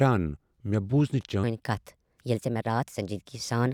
مےٚ بُوز نہٕ چٲنۍ کتھ ییٚلہ ژٕ مےٚ راتھ سنجیدگی سان